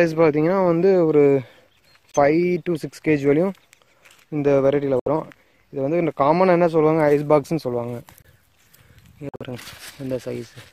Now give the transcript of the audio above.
size பார்த்தீங்கன்னா வந்து ஒரு ஃபைவ் டு சிக்ஸ் கேஜி வரையும் இந்த வெரைட்டியில் வரும் இது வந்து இந்த காமனாக என்ன சொல்லுவாங்க ஐஸ் பாக்ஸ்ன்னு சொல்லுவாங்க இங்கே பாருங்கள் இந்த சைஸு